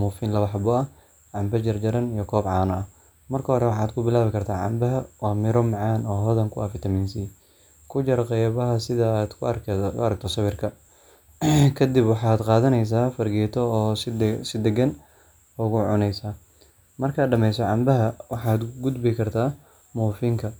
muufin labo xabo ah cambo jarjaran iyo koob caano ah, marka hore waxaad kubilaawi kartaa cambaha waa miro macaan oo hodhan ku ah vitamin c, kujar qeybaha sidha aadh kuaragto sawirka, kadib waxaad qaadaneysaa fargeeto oo si degan ugu cuneysaa, markaad dhameyso cambaha waxaad ugudbi kartaa mufinka,